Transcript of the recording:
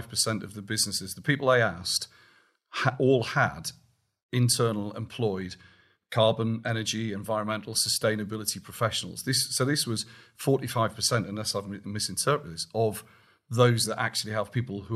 of the businesses, the people they asked, ha- all had internal employed carbon, energy, environmental sustainability professionals. This so this was 45%, unless I've misinterpreted this, of those that actually have people who